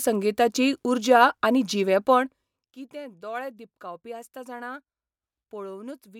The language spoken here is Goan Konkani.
संगिताची उर्जा आनी जिवेपण कितें दोळे दिपकावपी आसता जाणा, पळोवनूच